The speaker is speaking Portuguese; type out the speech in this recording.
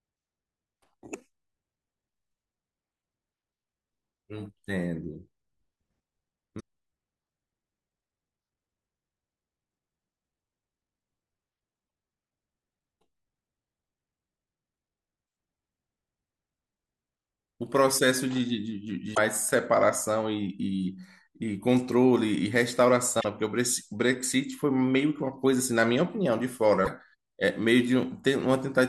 Entendo. O processo de, de, de, de- mais separação e, e, e controle e restauração, né? Porque o Brexi- Brexit foi meio que uma coisa assim, na minha opinião, de fora, né? É meio de um- tem uma